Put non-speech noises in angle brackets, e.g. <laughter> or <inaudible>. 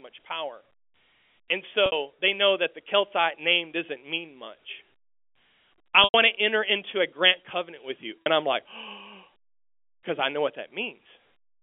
much power. And so they know that the Keltite name doesn't mean much. I want to enter into a grant covenant with you. And I'm like, because <gasps> oh, I know what that means.